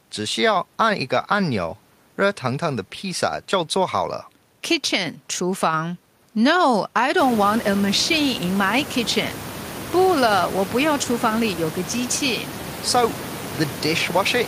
只需要按一个按钮，热腾腾的披萨就做好了。Kitchen 厨房。No, I don't want a machine in my kitchen. 不了，我不要厨房里有个机器。So the dishwasher